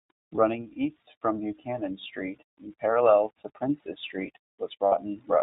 Running east from Buchanan Street and parallel to Prince's Street was Rotten Row.